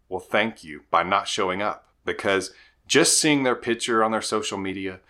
will thank you by not showing up because just seeing their picture on their social media,